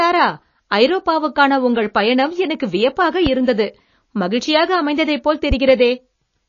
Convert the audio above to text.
சாரா. ஐரோப்பாவுக்கான உங்கள் பயணம் எனக்கு வியப்பாக இருந்தது, மகிழ்ச்சியாக அமைந்ததைப் போல் தெரிகிறது.